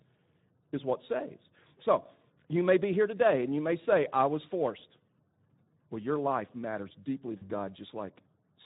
is what saves. So, you may be here today and you may say, I was forced. Well, your life matters deeply to God, just like